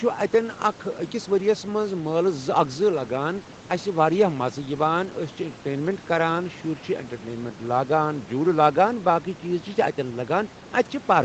چھِ اتٮ۪ن اکھ ؤرۍ یس منٛز چھِ مٲلہٕ زٕ لگان ییٚتٮ۪ن اسہِ واریاہ مزٕ چھُ لگان أسۍ چھِ انٹرٹینمیٚنٹ کران شُرۍ چھِ انٹڑٹینمیٚنٹ لگان جولہٕ چھِ لگان باقی چیٖز چھِ اتٮ۪ن لگان اتہِ چھِ پارک